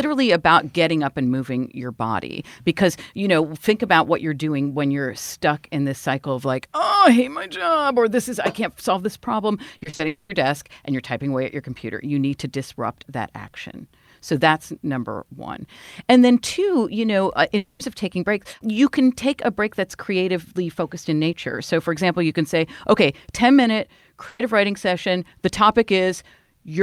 literally about getting up and moving your body because, you know, think about what you're doing when you're stuck in this cycle of like, oh, I hate my job, or this is, I can't solve this problem. You're sitting desk and you're typing away at your computer. You need to disrupt that action. So that's number one. And then two, you know, uh, in of taking breaks, you can take a break that's creatively focused in nature. So for example, you can say, okay, 10 minute creative writing session. The topic is your